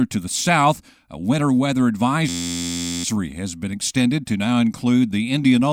to the south, a winter weather advisory has been extended to now include the Indianola,